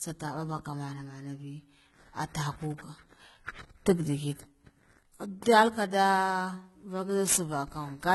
nvaka dah mana manabe, attakude tigdigi ndalka dah vakh subakam nga